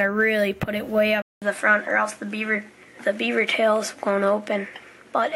really put it way up to the front or else the beaver the beaver tails won't open. But